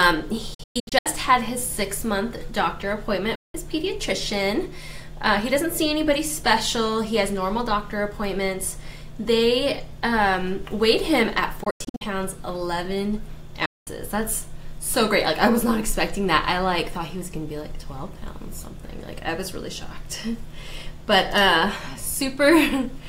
um, he just had his six month doctor appointment his pediatrician. Uh, he doesn't see anybody special. He has normal doctor appointments. They um, weighed him at 14 pounds 11 ounces. That's so great. Like I was not expecting that. I like thought he was gonna be like 12 pounds something. Like I was really shocked. but uh, super,